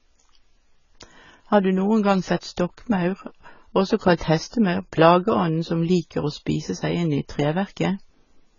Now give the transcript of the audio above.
Har du noen gang sett stokkmaur, også kalt hestemaur, plageånden som liker å spise seg inn i treverket?